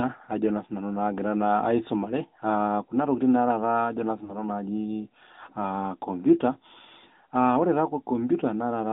natii darasa nagira aisumare Kuna tokitin naaji kompita ore taa kompita naa